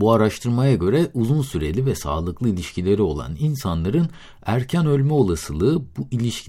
Bu araştırmaya göre uzun süreli ve sağlıklı ilişkileri olan insanların erken ölme olasılığı bu ilişkilere